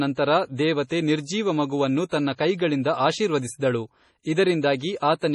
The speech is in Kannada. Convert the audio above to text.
ನಂತರ, ದೇವತೆ ನಿರ್ಜೀವ ಮಗುವನ್ನು ತನ್ನ ಕೈಗಳಿಂದ ಆಶೀರ್ವದಿಸಿದಳು, ಇದರಿಂದಾಗಿ ಆತನಿಗೆ